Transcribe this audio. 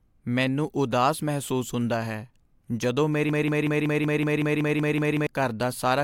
ਮੈਨੂੰ ਉਦਾਸ ਮਹਿਸੂਸ ਹੁੰਦਾ ਹੈ ਜਦੋਂ ਮੇਰੀ ਘਰ ਦਾ ਸਾਰਾ